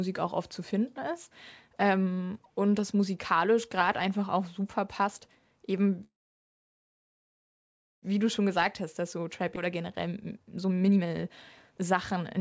Musik auch oft zu finden ist. Ähm, und das musikalisch gerade einfach auch super passt. Eben, wie du schon gesagt hast, dass so Trap-Elemente oder generell so Minimal Sachen in